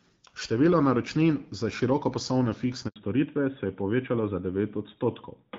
Število naročnin za širokopasovne fiksne storitve se je povečalo za devet odstotkov.